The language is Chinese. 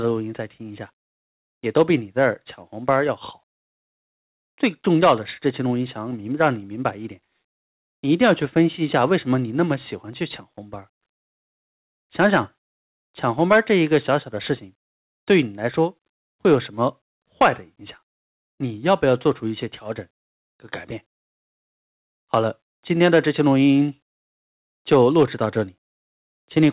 的录音再听一下，也都比你这儿抢红包要好。最重要的是，这期录音想明让你明白一点。你一定要去分析一下，为什么你那么喜欢去抢红包？想想，抢红包这一个小小的事情，对于你来说会有什么坏的影响？你要不要做出一些调整和改变？好了，今天的这期录音就录制到这里，请你